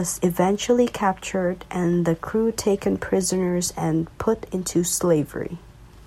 was eventually captured and the crew taken prisoners and put into slavery.